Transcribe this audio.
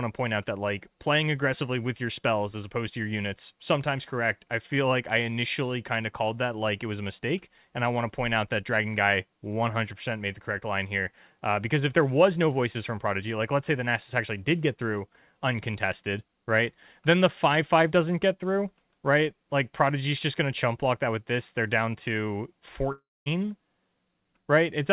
to point out that like playing aggressively with your spells as opposed to your units, sometimes correct. I feel like I initially kind of called that like it was a mistake, and I want to point out that Dragon Guy 100% made the correct line here, uh, because if there was no voices from Prodigy, like let's say the Nasus actually did get through uncontested, right? Then the 5-5 doesn't get through, right? Like Prodigy's just going to chump block that with this. They're down to 14, right? It